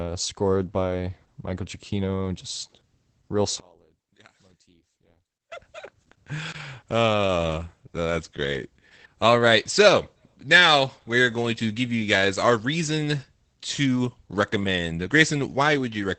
uh, scored by Michael Giacchino, just real solid. Yeah. Motif. Yeah. uh, that's great. All right, so now we're going to give you guys our reason to recommend. Grayson, why would you